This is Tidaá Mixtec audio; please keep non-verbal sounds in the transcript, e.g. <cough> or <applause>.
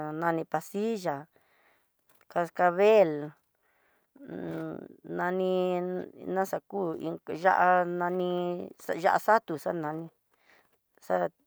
nani pasilla, cascabel <hesitation> nani naxaku iin ya'á nani ya'á xatu a nani,